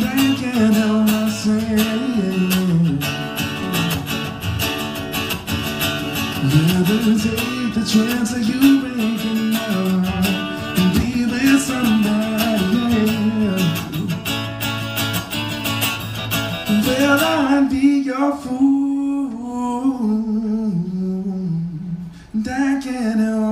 I can't help myself. never take the chance of you making now and be with somebody else. Will I be your fool I can not help